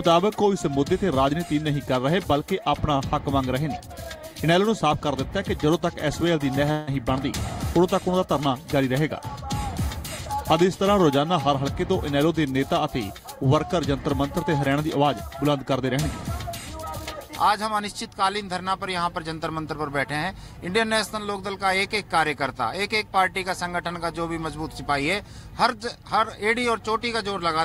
ਮੁਤਾਬਕ ਕੋਈ ਇਸ ਮੁੱਦੇ ਤੇ ਰਾਜਨੀਤੀ ਨਹੀਂ ਕਰ ਰਹੇ ਬਲਕਿ ਆਪਣਾ ਹੱਕ ਮੰਗ ਰਹੇ ਨੇ ਇਨੈਲੋ ਨੇ ਸਾਫ਼ ਕਰ ਦਿੱਤਾ ਕਿ ਜਦੋਂ ਤੱਕ ਐਸਵੀਐਲ ਦੀ ਨਹਿਰ ਨਹੀਂ ਬਣਦੀ ਉਦੋਂ ਤੱਕ ਉਹਨਾਂ ਦਾ ਧਰਨਾ ਜਾਰੀ ਰਹੇਗਾ ਅੱਜ ਇਸ ਤਰ੍ਹਾਂ ਰੋਜ਼ਾਨਾ ਹਰ ਹਲਕੇ ਤੋਂ ਇਨੈਲੋ ਦੇ ਨੇਤਾ ਅਤੇ ਵਰਕਰ ਜੰਤਰ ਮੰਤਰ ਤੇ ਹਰਿਆਣਾ ਦੀ ਆਵਾਜ਼ ਬੁਲੰਦ ਕਰਦੇ ਰਹਿਣਗੇ आज हम अनिश्चितकालीन धरना पर यहाँ पर जंतर मंतर पर बैठे हैं इंडियन नेशनल लोकदल का एक एक कार्यकर्ता एक एक पार्टी का संगठन का जो भी मजबूत सिपाही है हर हर एडी और चोटी का जोर लगा